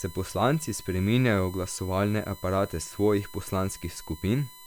Se poslanci spreminjajo v glasovalne aparate svojih poslanskih skupin?